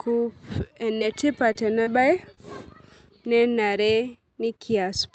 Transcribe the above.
enetipat enabae nenare nikias